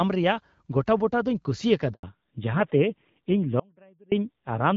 ᱨᱮᱭᱟᱜ ᱜᱚᱴᱟᱵᱩᱴᱟᱹ ᱫᱩᱧ ᱠᱩᱥᱤ ᱟᱠᱟᱫᱟ ᱡᱟᱦᱟᱸᱛᱮ ᱤᱧ ᱞᱚᱝ ᱨᱮᱧ ᱟᱨᱟᱢ